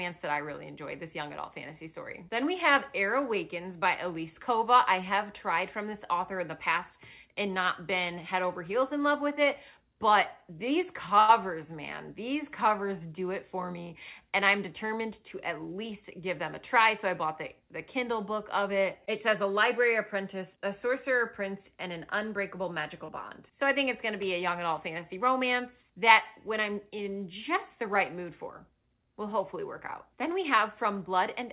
that I really enjoy, this young adult fantasy story. Then we have Air Awakens by Elise Kova. I have tried from this author in the past and not been head over heels in love with it, but these covers, man, these covers do it for me. And I'm determined to at least give them a try. So I bought the, the Kindle book of it. It says a library apprentice, a sorcerer prince, and an unbreakable magical bond. So I think it's gonna be a young adult fantasy romance that when I'm in just the right mood for, will hopefully work out. Then we have From Blood and